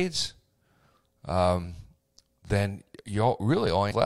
grades, um, then you really all you